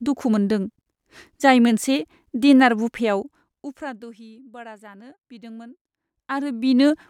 दुखु मोन्दों, जाय मोनसे डिनार बुफेआव उफ्रा दही बडा जानो बिदोंमोन आरो बिनो